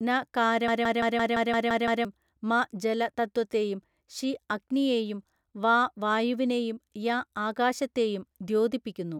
ന കാരം മ ജല തത്വത്തെയും ശി അഗ്നിയേയും വാ വായുവിനേയും യ ആകാശത്തെയും ദ്യോതിപ്പിക്കുന്നു